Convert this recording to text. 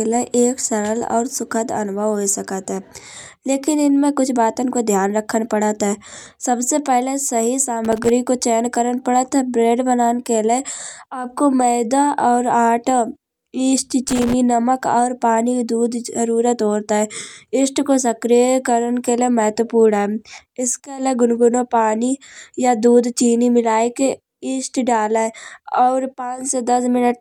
लाई एक सरल और सुखद अनुभव हुई सकत है। लेक़िन इनमें कुछ बतन को ध्यान राखन पड़त है। सबसे पहिले सही सामग्री को चयन करन पड़त है। ब्रेड बनाऊन के लाई आपको मैदा और आटा, ईस्ट, चीनी, नमक और पानी, दूध ज़रूरत होत है। ईस्ट को सक्रिय करन के लिए महत्वपूर्ण है। इसके लिये गुनगुने पानी या दूध चीनी मिलाय के ईस्ट डालाय। और पांच से दस मिनट